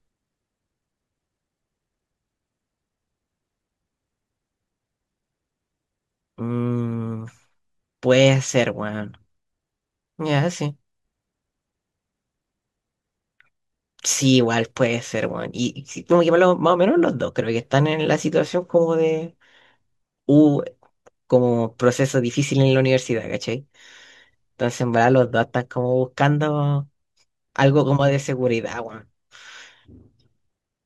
Mm, puede ser, weón. Ya, sí. Sí, igual puede ser, weón. Y, y sí, como que malo- más o menos los dos, creo que están en la situación como de, uh, como proceso difícil en la universidad, ¿cachai? Entonces, en verdad, los dos están como buscando algo como de seguridad, weón.